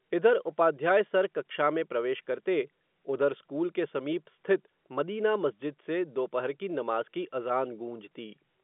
इधर उपाध्याय सर कक्षा में प्रवेश करते, उधर स्कूल के समीप स्थित मदीना मस्जिद से, दोपहर की नमाज़ की अज़ान गूंजती